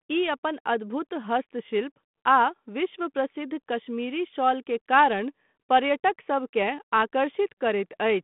ई अपन अद्भुत हस्तशिल्प आ विश्व प्रसिद्ध काश्मीरी शॉल के कारण पर्यटकसबकेँ आकर्षित करैत अछि।